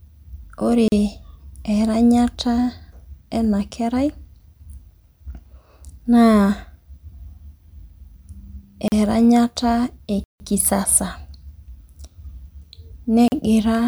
ore eranyata ena kerai naa eranyata ekisasa naa egira